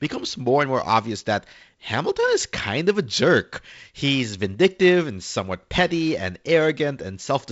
becomes more and more obvious that Hamilton is kind of a jerk. He's vindictive and somewhat petty and arrogant and self